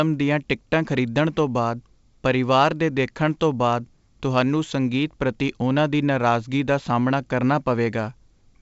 ਦੀਆਂ ਟਿਕਟਾਂ ਖ਼ਰੀਦਣ ਤੋਂ ਬਾਅਦ, ਪਰਿਵਾਰ ਦੇ ਦੇਖਣ ਤੋਂ ਬਾਅਦ ਤੁਹਾਨੂੰ ਸੰਗੀਤ ਪ੍ਰਤੀ ਉਹਨਾਂ ਦੀ ਨਾਰਾਜ਼ਗੀ ਦਾ ਸਾਹਮਣਾ ਕਰਨਾ ਪਵੇਗਾ।